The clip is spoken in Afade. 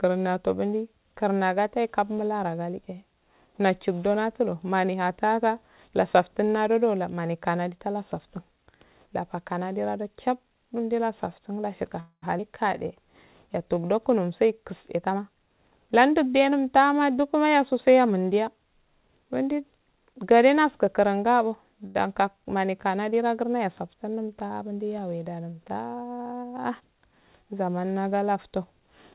kurun nato bundi karnagati kap mulara galiqe nachikele natulo mani hatara lasaftin ado noda mani kanadi tala saftin lapa kanadi lado chap underla saftin lakachade kade yak tun adokuno msai kase tama landum denum dukne yaso so yenun diya mundi gade nasko kuran gaabo kanka mmani kanadi ra gurna yasaftin numta abunde awe da lumtea zaman naga lafton